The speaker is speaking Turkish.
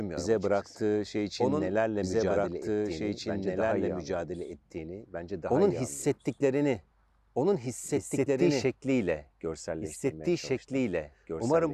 düşünmüyorum açıkçası. Onun bize bıraktığı şey için nelerle mücadele ettiğini bence daha iyi anlıyoruz onun hissettiklerini hissettiği şekliyle görselleştirmeye